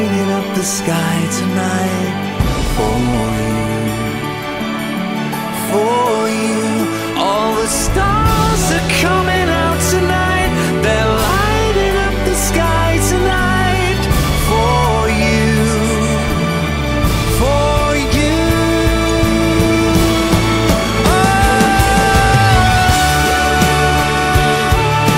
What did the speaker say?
up the sky tonight for you, for you. All the stars.